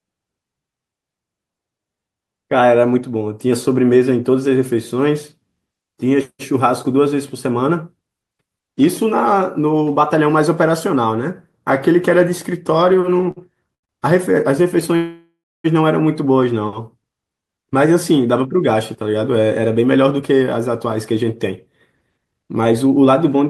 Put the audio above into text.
Cara, era muito bom. Tinha sobremesa em todas as refeições. Tinha churrasco duas vezes por semana. Isso na, no batalhão mais operacional, né? Aquele que era de escritório, não, a refe- as refeições não eram muito boas, não. Mas assim, dava pro gasto, tá ligado? É- era bem melhor do que as atuais que a gente tem. Mas o, o lado bom